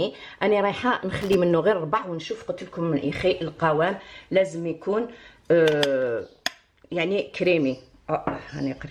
انا رايحه نخلي منه غير ربع ونشوف قلت لكم من اخي القوام لازم يكون آه يعني كريمي اه هاني آه، قريب